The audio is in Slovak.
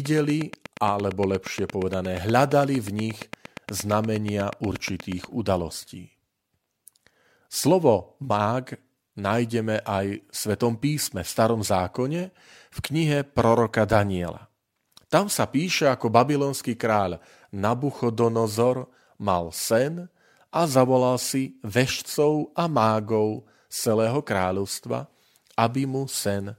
videli, alebo lepšie povedané, hľadali v nich znamenia určitých udalostí. Slovo mág nájdeme aj v Svetom písme, v Starom zákone, v knihe proroka Daniela. Tam sa píše, ako babylonský kráľ Nabuchodonozor mal sen a zavolal si vešcov a mágov celého kráľovstva, aby mu sen